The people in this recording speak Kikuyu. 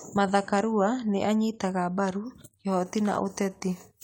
Martha Karua nĩ anyitaga mbaru kĩhooto na ũteti.